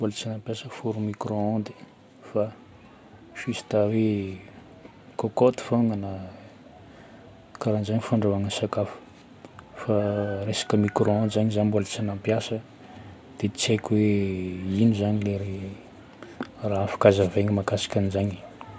mbola tsy nampiasa four micro ondes fa juste hoe cocotte fôgna. Karahan'izay ny fandrahoagnay sakafo. Fa resaka micro ondes zagny za mbola tsy nampiasa dia tsy haiko hoe ino zagny le raha afaka hazavaigna mahakasika an'izagny.